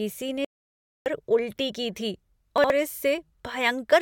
किसी ने पर उल्टी की थी और इससे भयंकर